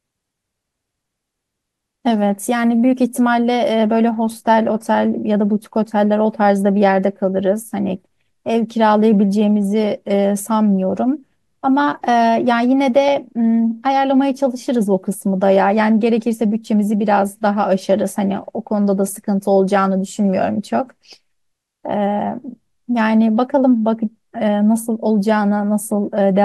Evet, yani büyük ihtimalle e, böyle hostel, otel ya da butik oteller o tarzda bir yerde kalırız. Hani ev kiralayabileceğimizi e, sanmıyorum. Ama e, yani yine de m, ayarlamaya çalışırız o kısmı da ya. Yani gerekirse bütçemizi biraz daha aşarız. Hani o konuda da sıkıntı olacağını düşünmüyorum çok. Ee, yani bakalım bak e, nasıl olacağına, nasıl e,